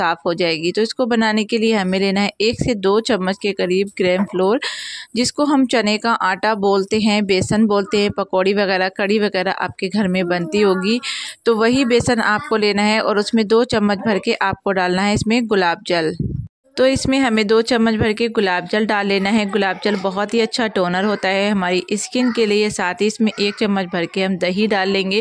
साफ़ हो जाएगी तो इसको बनाने के लिए हमें लेना है एक से दो चम्मच के करीब ग्राम फ्लोर जिसको हम चने का आटा बोलते हैं बेसन बोलते हैं पकौड़ी वगैरह कड़ी वगैरह आपके घर में बनती होगी तो वही बेसन आपको लेना है और उसमें दो चम्मच भर के आपको डालना है इसमें गुलाब जल तो इसमें हमें दो चम्मच भर के गुलाब जल डाल लेना है गुलाब जल बहुत ही अच्छा टोनर होता है हमारी स्किन के लिए साथ ही इसमें एक चम्मच भर के हम दही डाल लेंगे